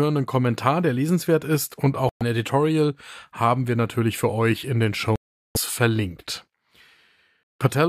Kommentar, der lesenswert ist, und auch Editorial haben wir natürlich für euch in den Show verlinkt. Patel